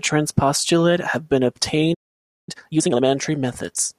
Bertrand's Postulate have been obtained using elementary methods.